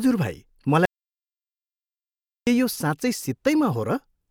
हजुर भाइ, मलाई के यो साँच्चै सित्तैँमा हो र?